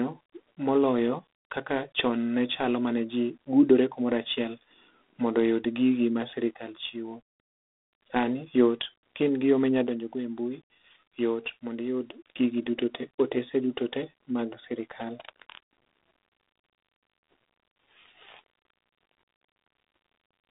moloyo kaka chon mane ji gudore kumoro achiel mondo oyud gigi ma sirkal chiwo. Sani yot ka in gi yo ma inyalo donjo go e mbui yot mond iyud gigi duto te otese duto te mag sirkal.